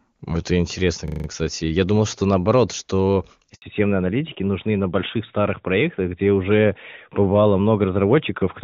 Это интересно, кстати. Я думал, что наоборот, что системные аналитики нужны на больших старых проектах, где уже бывало много разработчиков, кто-то